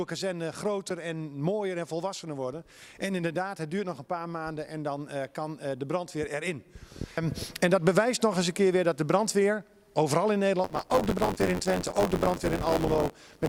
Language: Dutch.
kazerne groter en mooier en volwassener worden. En inderdaad, het duurt nog een paar maanden en dan kan de brandweer erin. Ehm, en dat bewijst nog eens een keer weer dat de brandweer overal in Nederland, maar ook de brandweer in Twente, ook de brandweer in Almelo, met